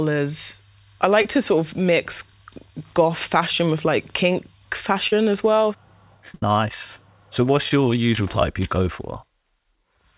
as I like to sort of mix goth fashion with like kink fashion as well. Nice. So, what's your usual type you go for?